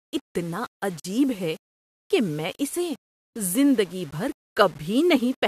اتنا عجیب ہے کہ میں اسے زندگی بھر کبھی نہیں